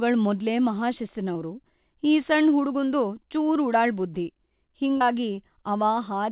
ಗುರುಗಳ್‌ ಮೊದ್ಲೇ ಮಹಾಶಿಸ್ತಿನವ್ರು, ಈ ಸಣ್ ಹುಡುಗುಂದು ಚೂರು ಉಡಾಳ್‌ ಬುದ್ಧಿ, ಹಿಂಗಾಗಿ ಅವಾ ಹಾದಿಗಿ